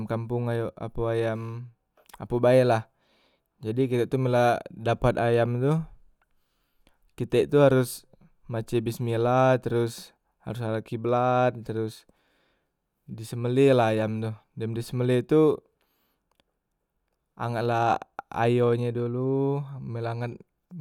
kampong ayo apo ayam apo bae lah, jadi kitek tu men la dapat ayam tu, kitek tu haros mace bismillah tros aros arah kiblat tros disembeleh lah ayam tu, dem disembeleh tu angat lah ayo nye dolo, men la angat